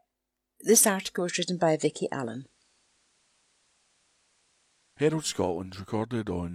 This article was written by Vicky Allan. Herald Scotland recorded on